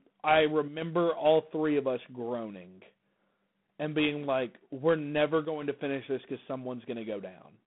I remember all three of us groaning and being like, we're never going to finish this because someone's going to go down